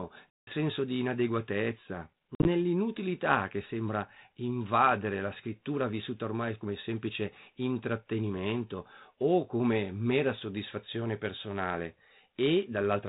senso di inadeguatezza, nell'inutilità che sembra invadere la scrittura vissuta ormai come semplice intrattenimento o come mera soddisfazione personale e dall'altra